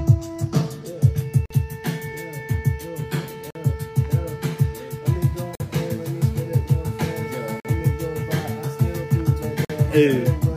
Hey.